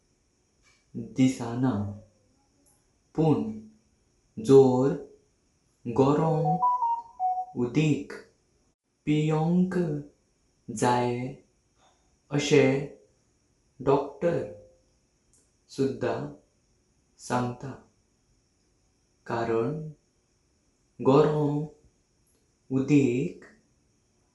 दिसानां पुं जोर गोरम उदिक तापों दीता जाल्यार माका डेली नावपाक कासे दिसता। आनी तोर गोरम उदिक पियोंक जाये आशे डोक्टर सुद्धां सांगता कारण गोरम उदिक